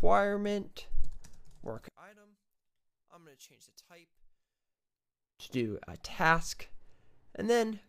requirement work item. I'm going to change the type to do a task and then